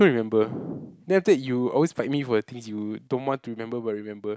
don't remember then after that you always fight me for the things you don't want to remember but remember